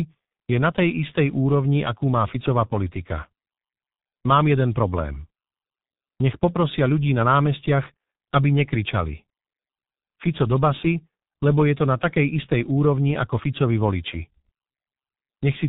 je na tej istej úrovni, akú má Ficová politika. Mám jeden problém. Nech poprosia ľudí na námestiach, aby nekričali. Fico do basy, lebo je to na takej istej úrovni ako Ficovi voliči. Nech si